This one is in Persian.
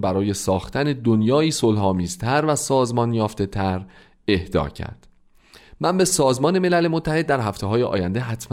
برای ساختن دنیایی صلحآمیزتر و سازمان یافته تر اهدا کرد من به سازمان ملل متحد در هفته های آینده حتما